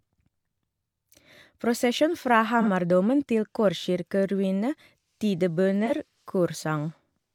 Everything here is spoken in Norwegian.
Prosesjon fra Hamardomen til korskirkeruinen, tidebønner, korsang.